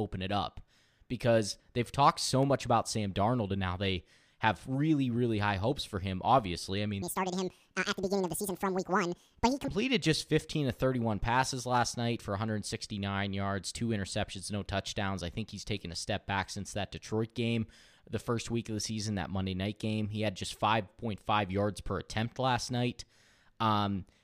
open it up? Because they've talked so much about Sam Darnold and now they have really, really high hopes for him, obviously. I mean, they started him uh, at the beginning of the season from week one, but he completed just 15 to 31 passes last night for 169 yards, two interceptions, no touchdowns. I think he's taken a step back since that Detroit game, the first week of the season, that Monday night game. He had just 5.5 yards per attempt last night. Um,